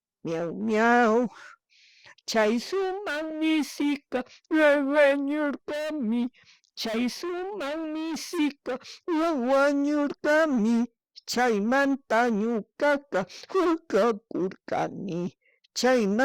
miaw, miaw. Chay sumak mishika ña yañuskami, chay shumak mishika ña wañurka chaymanta ñuka, wakakurkani, chaymanta